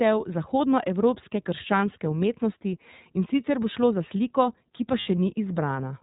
zahodnoevropske krščanske umetnosti, in sicer bo šlo za sliko, ki pa še ni izbrana.